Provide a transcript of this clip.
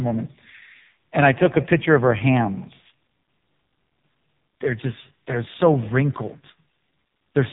woman. And I took a picture of her hands. They're just, they're so wrinkled, they're